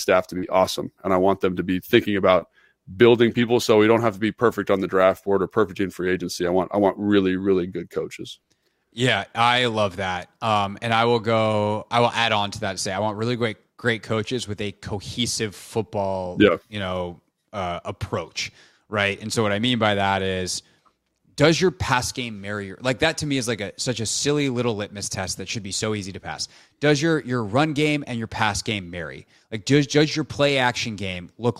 staff to be awesome, and I want them to be thinking about building people so we don't have to be perfect on the draft board or perfect in free agency. I want I want really really good coaches. Yeah, I love that. Um, and I will go. I will add on to that say I want really great great coaches with a cohesive football. Yeah. you know, uh, approach, right? And so what I mean by that is does your pass game marry your like that to me is like a such a silly little litmus test that should be so easy to pass does your your run game and your pass game marry like does does your play action game look